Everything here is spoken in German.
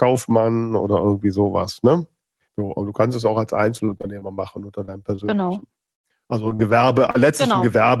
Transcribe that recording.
Kaufmann oder irgendwie sowas. Ne? So, aber du kannst es auch als Einzelunternehmer machen unter deinem persönlichen. Genau. Also äh, ein Gewerbe, letztlich genau. ein Gewerbe